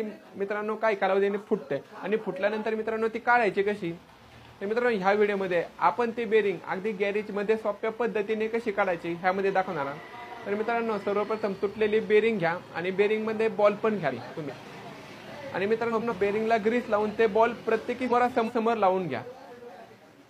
मित्रांनो काय कालावधीने फुटते आणि फुटल्यानंतर मित्रांनो ती काढायची कशी तर मित्रांनो ह्या व्हिडिओमध्ये आपण ती बेरिंग अगदी गॅरेजमध्ये सोप्या पद्धतीने कशी काढायची ह्यामध्ये दाखवणार आहात तर मित्रांनो सर्वप्रथम तुटलेली बेरिंग घ्या आणि बेरिंगमध्ये बॉल पण घ्या तुम्ही आणि मित्रांनो बेरिंगला ग्रीस लावून ते बॉल प्रत्येकी समोरासमोर लावून घ्या